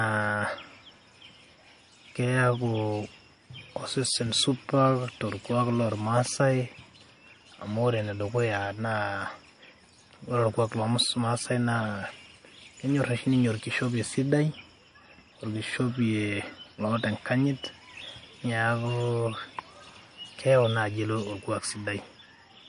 naa keyaku osesen supat torkuak lormaasai amu ore entoki e dukuya naa orkuak lormaasai naa kenyor oshi ninye orkishopei sidai, orkishopie loata enkayit, neeku keyau naaji ilo orkuak sidai,